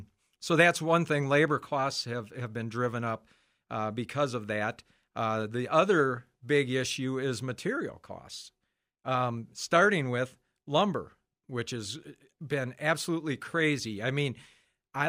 so that's one thing. Labor costs have have been driven up uh, because of that. Uh, the other big issue is material costs, um, starting with lumber, which has been absolutely crazy. I mean, I